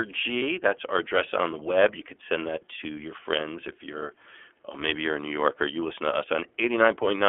That's our address on the web. You could send that to your friends if you're, oh, maybe you're in New York you listen to us on 89.9